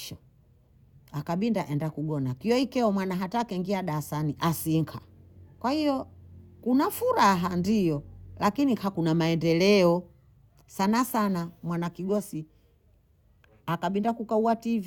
akabinda aenda kugona, kiwa ikeo mwana hata kaingia daasani asinka, kwa hiyo kuna furaha ndiyo lakini hakuna maendeleo, sana sana mwana kigosi akabinda kukauwa